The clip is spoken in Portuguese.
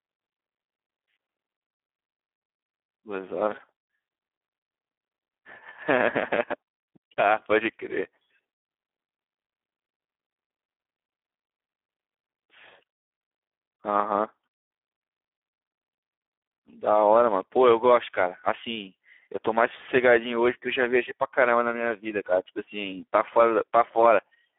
Duas horas. Ah, pode crer. Aham. Da hora, mano. Pô, eu gosto, cara. Assim, eu tô mais sossegadinho hoje porque eu já viajei pra caramba na minha vida, cara. Tipo assim, pra fora, pra fora.